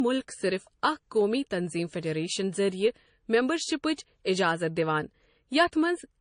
مُلک صرف اکھ قومی تنظیٖم فیڈریشن ذٔریعہٕ میمبَرشِپٕچ اجازت دِوان یَتھ منٛز